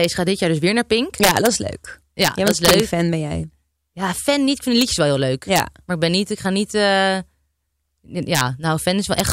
geweest, ga dit jaar dus weer naar Pink. Ja, dat is leuk. Ja, jij dat is leuk. fan ben jij? Ja, fan niet. Ik vind de liedjes wel heel leuk. Ja. Maar ik ben niet, ik ga niet. Eh, ja, nou, fan is wel echt